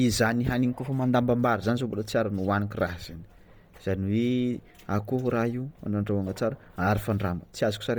Izany hagniny kôfa mandambambary zany zô mbola tsy ary nohagniko raha zany zany hoe akôho raha io fa nandrahogna tsara aharo fandrama tsiazoko sary